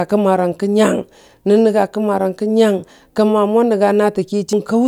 kəmarang kə nyang, kəma mo nənga natə ki